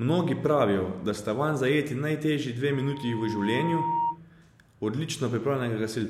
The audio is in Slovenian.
Mnogi pravijo, da sta vanj zajeti najtežji dve minuti v življenju odlično pripravljenega gasilca.